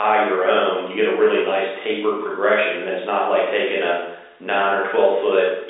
tie your own, you get a really nice tapered progression. And it's not like taking a nine or 12 foot,